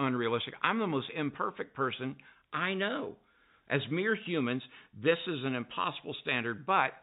unrealistic. I'm the most imperfect person I know. As mere humans, this is an impossible standard, but